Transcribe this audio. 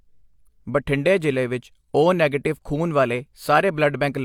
ਬਠਿੰਡੇ ਜ਼ਿਲ੍ਹੇ ਵਿੱਚ ਓ ਨੈਗੇਟਿਵ ਖ਼ੂਨ ਵਾਲੇ ਸਾਰੇ ਬਲੱਡ ਬੈਂਕ